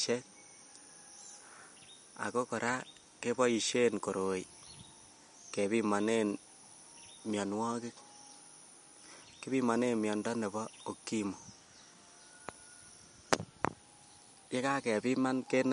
ako Koraa keboishen koroi kepimonen mionwokik, kipimonen miondo nebo ukimu, yekakepiman kenoi